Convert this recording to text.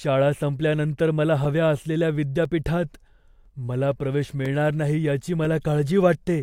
शाळा संपल्यानंतर मला हव्या असलेल्या विद्यापीठात मला प्रवेश मिळणार नाही याची मला काळजी वाटते.